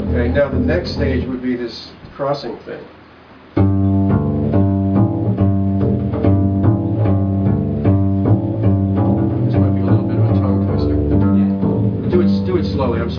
Okay, now the next stage would be this crossing thing. I'm